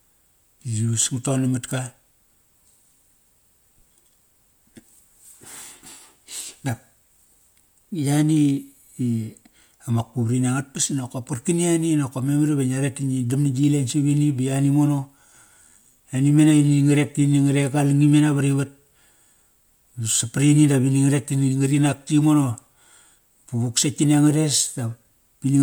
Gi yus nga ton namat ka. dap yani i ama ku vrini angat pas di nokop karkani ani i nokop memar iva ngia ret ta ngi dam na gileng savini ba yani mono. Ani mena ini ngaret ta ini ngaregalang i mena varivat. Ba saprini dap ini nga ret ta ini ngari nak yimono. Ba vuksetk ta ini angares dap ini